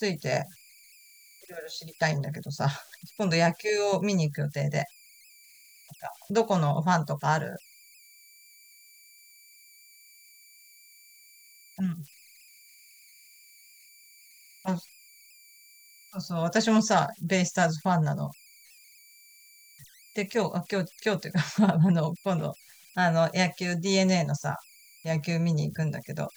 いていろいろ知りたいんだけどさ、今度野球を見に行く予定で、なんかどこのファンとかあるうん。あ、そうそう、私もさ、ベイスターズファンなの。で、今日、あ、今日、今日っていうか、まああの、今度、あの、野球 DNA のさ、野球見に行くんだけど、